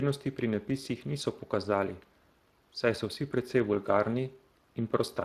izvirnosti pri napisih niso pokazali, saj so vsi precej vulgarni in